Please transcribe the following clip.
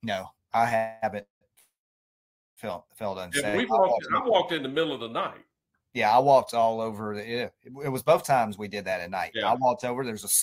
No, I haven't felt felt unsafe. we walked, I walked, in, I walked in the middle of the night. Yeah, I walked all over. The, it, it was both times we did that at night. Yeah. I walked over. There's a